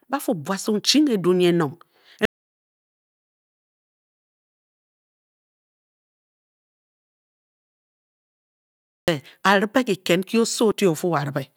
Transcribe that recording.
Ba fu buasung chung edu nyi enong kirenghe tibe, a- rìbé kìked nki oso o- ti o o- fu Ene